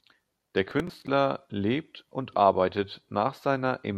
Der Künstler lebt und arbeitet nach seiner